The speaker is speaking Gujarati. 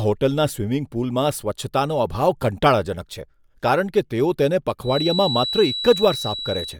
હોટલના સ્વિમિંગ પૂલમાં સ્વચ્છતાનો અભાવ કંટાળાજનક છે, કારણ કે તેઓ તેને પખવાડિયામાં માત્ર એક જ વાર સાફ કરે છે.